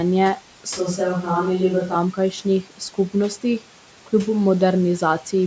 so se ohranili v tamkajšnjih skupnostih kljub modernizaciji